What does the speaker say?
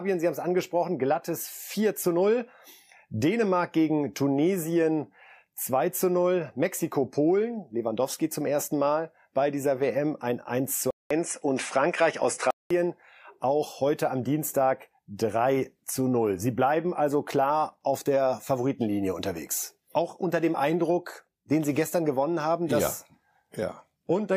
Sie haben es angesprochen, glattes 4 zu 0, Dänemark gegen Tunesien 2 zu 0, Mexiko, Polen, Lewandowski zum ersten Mal bei dieser WM ein 1 zu 1 und Frankreich, Australien auch heute am Dienstag 3 zu 0. Sie bleiben also klar auf der Favoritenlinie unterwegs. Auch unter dem Eindruck, den Sie gestern gewonnen haben, dass ja. Ja. Und